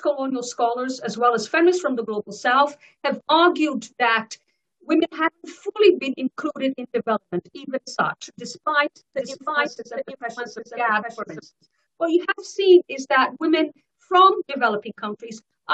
post-colonial scholars, as well as feminists from the global south, have argued that women haven't fully been included in development, even such, despite the influences and the pressures of GAD, for instance. What you have seen is that women from developing countries